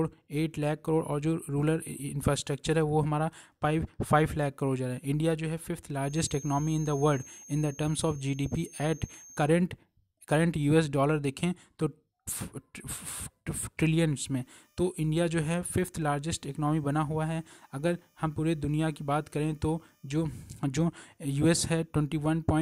eight lakh crore और जो rural infrastructure है वो हमारा फाइव फाइव लाख करोड़ जा रहा है इंडिया जो है fifth largest economy in the world in the terms of G at current current US dollar देखें तो ट्रिलियंस में तो इंडिया जो है फिफ्थ लार्जेस्ट इकनॉमी बना हुआ है अगर हम पूरे दुनिया की बात करें तो जो जो यूएस है ट्वेंटी वन